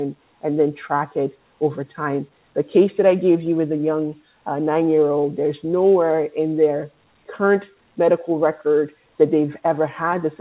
and then track it over time. The case that I gave you with the young uh, nine-year-old, there's nowhere in their current medical record that they've ever had this